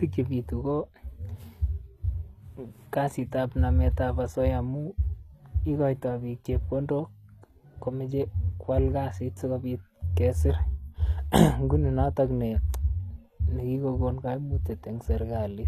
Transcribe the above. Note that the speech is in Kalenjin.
chepitu koo kasit ap namet ap asoya amuu ikaitai pik chepkondok ko mache kwal kaasit sikopit kesir nguno nitok ne kikonkaimutiet eng serikalit